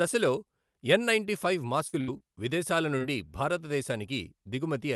దశలో, N ninety five మాస్కులు విదేశాల నుండి భారతదేశానికి దిగుమతి